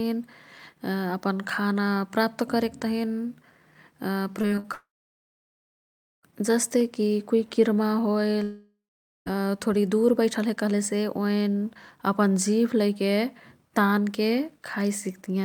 तहिन अपन खाना प्राप्त करेक तहिन प्रयोग जस्तेकी कुई किर्मा होइल थोडीदुर बैठल हे कह्लेसे ओईन अपन जिभ लैके तानके खाई सिक्तियाँ।